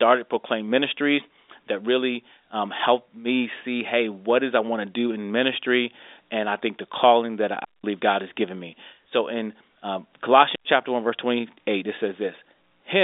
started Proclaim Ministries, that really um, helped me see, hey, what is I want to do in ministry? And I think the calling that believe God has given me. So in um, Colossians chapter 1, verse 28, it says this Him